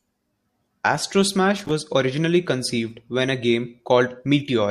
"Astrosmash" was originally conceived when a game called "Meteor!